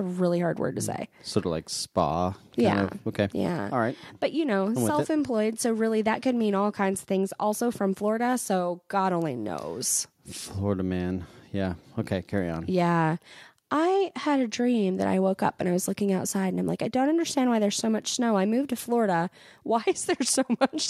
really hard word to mm. say. Sort of like spa. yeah. Of, okay. Yeah. All right. But you know, self-employed, so really that could mean all kinds of things. Also from Florida, so God only knows. Florida man. Yeah. Okay, carry on. Yeah. I had a dream that I woke up and I was looking outside and I'm like, I don't understand why there's so much snow. I moved to Florida. Why is there so much